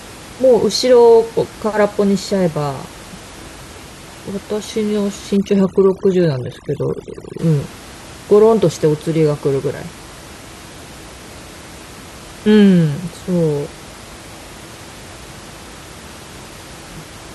もう後ろをぽ空っぽにしちゃえば、私の身長160なんですけど、うん、ゴロンとしてお釣りが来るぐらい。うん、そ